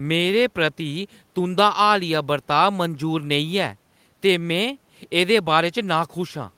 मेरे प्रति तुंʼदा हालिया बर्ताव मंजूर नेईं ऐ ते में एह्दे बारे च नाखुश आं।